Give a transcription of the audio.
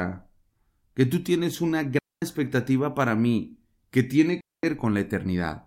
que tú tienes una gran expectativa para mí que tiene ver con la eternidad.